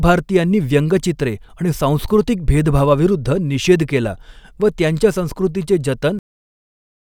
भारतीयांनी व्यंगचित्रे आणि सांस्कृतिक भेदभावाविरुद्ध निषेध केला व त्यांच्या संस्कृतीचे जतन पुनरुज्जीवन